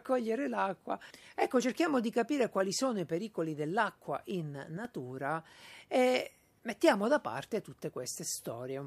raccogliere l'acqua. Ecco, cerchiamo di capire quali sono i pericoli dell'acqua in natura e mettiamo da parte tutte queste storie un